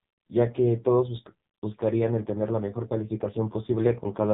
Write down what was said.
ya que todos bus- buscarían el tener la mejor calificación posible con cada